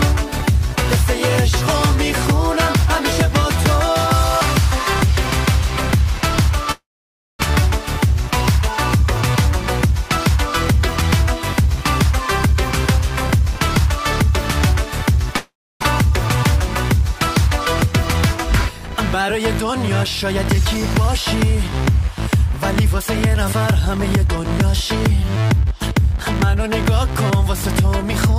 برای دنیا شاید یکی باشی ولی واسه یه نفر همه یه دنیاشی منو نگاه کن واسه تو